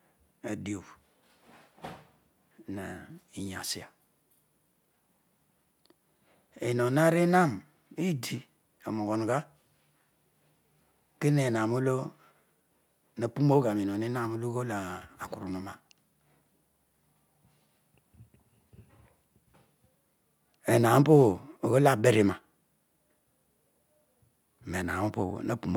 drabh uya asia iwon ri war eediurooghoh ughe kinehan olo hapu rough ugha roimon eharo olo ughool akorohuroa eharo opobho ughool abirioroa nehan opobho hapumoghugha